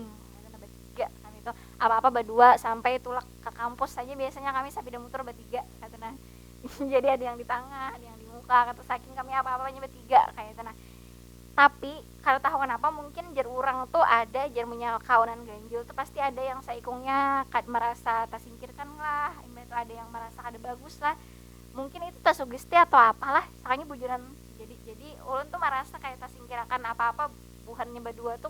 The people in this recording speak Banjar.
kaytu nah batiga. kami tuh. Apa apa badua, sampai tulak ka kampus aja kami biasanya sapida mutur batiga, kaytu nah. jadi ada yang di tangah, ada yang di muka kaytu, saking kami apa- apanya batiga kaytu nah. Tapi kada tahu kenapa, mungkin jar urang tu ada jar munnya bekawanan ganjil tu pasti ada yang saikungnya marasa tasingkirkan kah, imbha tu ada yang merasa kada bagus lah, mungkin itu tasugesti atau apa lah, sakalinya bujuran. Jadi jadi ulun tu marasa tasingkir akan apa- apa buhannya badua tuh